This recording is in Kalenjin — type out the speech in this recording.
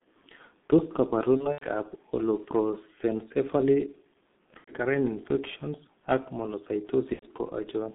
Tos kaborunoik ab Holoprosencephaly, recurrent infections, ak monocytosis ko achon